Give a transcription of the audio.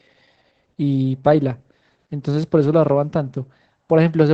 y paila. Entonces por eso las roban tanto. Por ejemplo, se